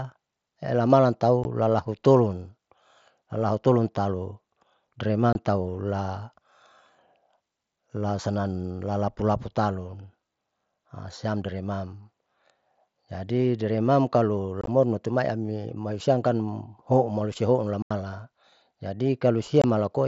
lamalan tau lalahutolunli lahutolun tau dremam taula, lasanan lalapulapu talu hasiam dremam jadi dremam kalu laumorin lutumai siamkan houn malusia houn lamala jadi kalosiam malaukoa